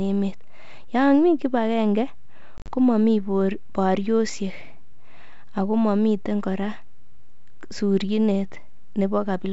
emet. Yon mi kipagenge komomi boryosiek agomomiten kora surchinet nebo